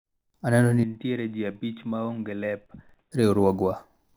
aneno ni nitiere jii abich ma onge lep riwruogwa